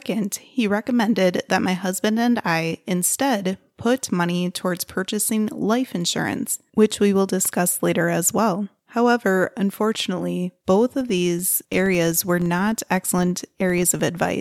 second, he recommended that my husband and I instead put money towards purchasing life insurance, which we will discuss later as well. However, unfortunately, both of these areas were not excellent areas of advice.